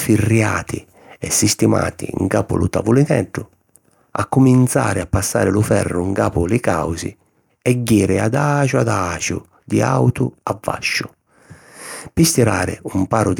firriati e sistimati ncapu lu tavulineddu, accuminzari a passari lu ferru ncapu li càusi e jiri adaciu adaciu di àutu a vasciu. Pi stirari un paru di